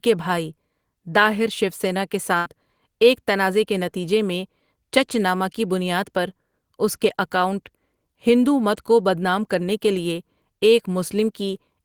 کے بھائی، داہر شوسینا کے ساتھ ایک تنازعے کے نتیجے میں چچ نامہ کی بنیاد پر اس کے اکاؤنٹ،، ہندو مت کو بدنام کرنے کے لیے ایک مسلم کی